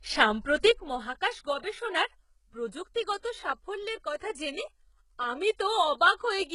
সাম্প্রতিক মহাকাশ গবেষণার প্রযুক্তিগত সাফল্যের কথা জেনে আমি তো অবাক হয়ে